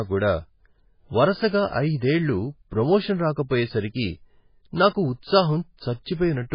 కూడా వరసగా ఐదేళ్ళు ప్రొమోషన్ రాకపోయేసరికి నాకు ఉత్సాహం చచ్చిపోయినట్టు